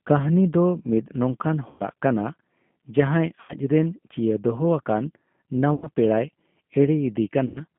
ᱠᱟᱹᱦᱱᱤ ᱫᱚ ᱢᱤᱫ ᱱᱚᱝᱠᱟᱱ ᱦᱚᱲᱟᱜ ᱠᱟᱱᱟ, ᱡᱟᱦᱟᱸᱭ ᱟᱪᱨᱮᱱ ᱪᱤᱭᱟᱹ ᱫᱚᱦᱚ ᱟᱠᱟᱱ ᱱᱟᱣᱟ ᱯᱮᱲᱟᱭ ᱮᱲᱮᱤᱫᱤ ᱠᱟᱱᱟ